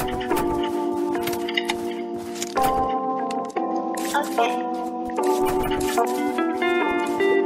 sweet. Okay.